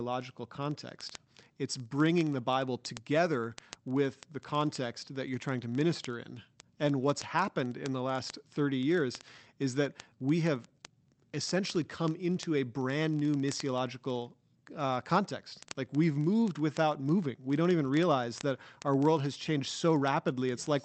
missiological context it's bringing the Bible together with the context that you're trying to minister in. And what's happened in the last 30 years is that we have essentially come into a brand new missiological uh, context. Like we've moved without moving. We don't even realize that our world has changed so rapidly. It's like we're in a